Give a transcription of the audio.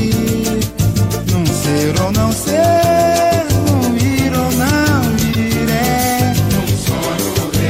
Num ser ou não ser, num ir ou não ir é. Num sonho